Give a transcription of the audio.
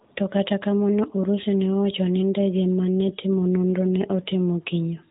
To kata kamano Urusi ne owachoni ndege no manetimo nonro ne otimo kinyo.